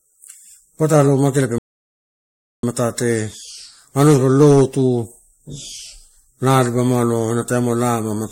patalo mageala pe matate anua di lotu, laa dipa amalo taim laa ma